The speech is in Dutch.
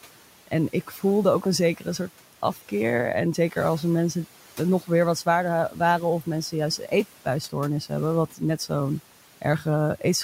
en ik voelde ook een zekere soort afkeer. En zeker als er mensen nog weer wat zwaarder waren of mensen juist een eetbuisstoornis hebben, wat net zo'n erge